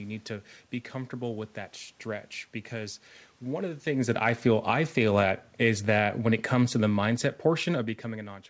you need to be comfortable with that stretch because one of the things that I feel I fail at is that when it comes to the mindset portion of becoming an